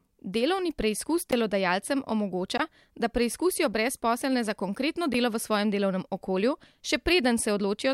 Delovni preizkus delodajalcem omogoča, da preizkusijo brezposelne za konkretno delo v svojem delovnem okolju, še preden se odločijo